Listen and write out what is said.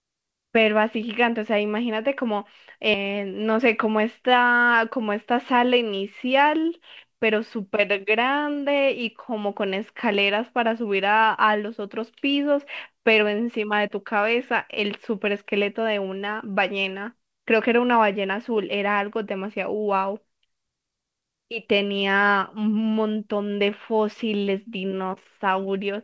pero así gigante, o sea, imagínate como, eh, no sé, como esta, como esta sala inicial, pero súper grande y como con escaleras para subir a, a los otros pisos, pero encima de tu cabeza el súper esqueleto de una ballena, creo que era una ballena azul, era algo demasiado wow. Y tenía un montón de fósiles, dinosaurios.